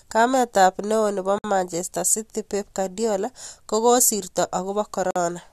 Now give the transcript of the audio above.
Kamet ab neo ab Manchester City Pep Guardiola kokisirto akobo Corona.